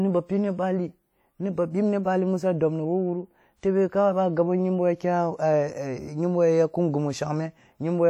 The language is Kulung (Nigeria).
nib a pinne bali, nib a bibne bali musa dobni wo wuru tebe kawai bag abo yimbo ya kya e yim boy a kum gimu shagme yum boy